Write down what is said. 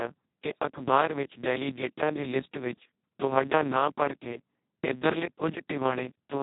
ਕਿ ਅਖ਼ਬਾਰ ਵਿੱਚ ਡੈਲੀਗੇਟਾਂ ਦੀ ਲਿਸਟ ਵਿੱਚ ਤੁਹਾਡਾ ਨਾਂ ਪੜ੍ਹ ਕੇ ਇਧਰਲੇ ਕੁਝ ਟਿਵਾਣੇ